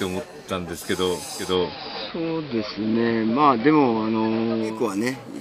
思ったんですけどそうですねまあでもあの稽古はね、